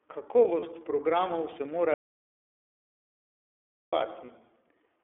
Kakovost programov se mora dvigovati.